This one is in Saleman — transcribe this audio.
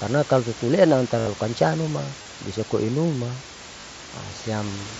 karna kalo tutuleam talalukancam numa bisa koinuma siam